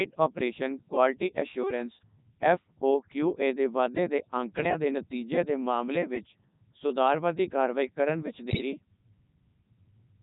Operation quality assurance FOQA ਦੇ ਵਾਧੇ ਦੇ ਅੰਕੜਿਆਂ ਦੇ ਨਤੀਜੇ ਦੇ ਮਾਮਲੇ ਵਿਚ ਸੁਧਾਰਵਾਦੀ ਕਾਰਵਾਈ ਕਰਨ ਵਿਚ ਦੇਰੀ।